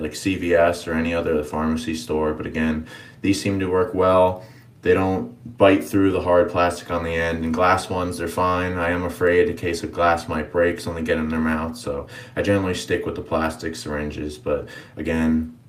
like CVS or any other pharmacy store. But again, these seem to work well. They don't bite through the hard plastic on the end. And glass ones, they're fine. I am afraid a case of glass might break, something get in their mouth. So I generally stick with the plastic syringes. But again,